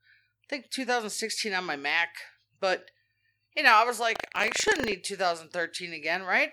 I think, 2016 on my Mac. But, you know, I was like, I shouldn't need 2013 again, right?